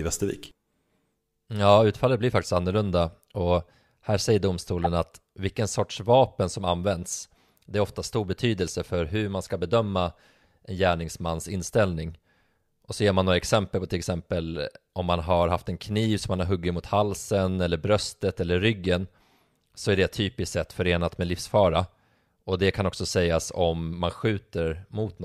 i Västervik. Ja, utfallet blir faktiskt annorlunda och här säger domstolen att vilken sorts vapen som används det är ofta stor betydelse för hur man ska bedöma en gärningsmans inställning. Och så ger man några exempel på till exempel om man har haft en kniv som man har huggit mot halsen eller bröstet eller ryggen så är det typiskt sett förenat med livsfara. Och det kan också sägas om man skjuter mot